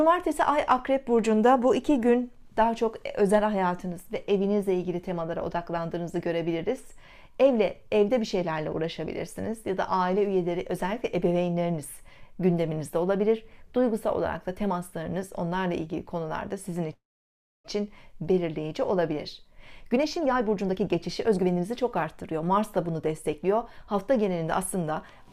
cumartesi ay Akrep Burcu'nda bu iki gün daha çok özel hayatınız ve evinizle ilgili temalara odaklandığınızı görebiliriz. Evle, evde bir şeylerle uğraşabilirsiniz ya da aile üyeleri özellikle ebeveynleriniz gündeminizde olabilir. Duygusal olarak da temaslarınız onlarla ilgili konularda sizin için belirleyici olabilir. Güneşin yay burcundaki geçişi özgüveninizi çok arttırıyor. Mars da bunu destekliyor. Hafta genelinde aslında